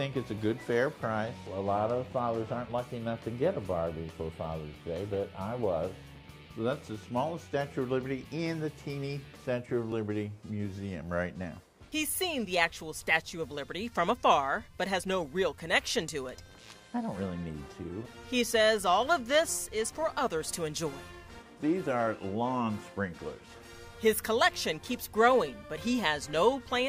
think, is a good, fair price. A lot of fathers aren't lucky enough to get a Barbie for Father's Day, but I was. So that's the smallest Statue of Liberty in the teeny Statue of Liberty Museum right now. He's seen the actual Statue of Liberty from afar, but has no real connection to it. I don't really need to. He says all of this is for others to enjoy. These are lawn sprinklers. His collection keeps growing, but he has no plans